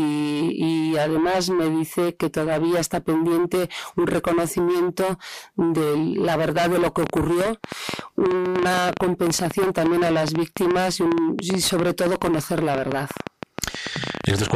Y, además me dice que todavía está pendiente un reconocimiento de la verdad de lo que ocurrió, una compensación también a las víctimas y sobre todo conocer la verdad. En estos